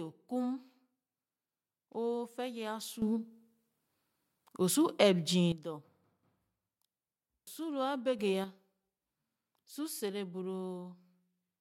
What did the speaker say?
o kum o fɛye a suu o suvɛp zii dɔ su loo abeke ah su sere bu loo